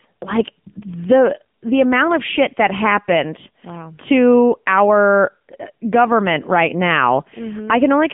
like the the amount of shit that happened wow. to our uh, government right now, mm-hmm. I can only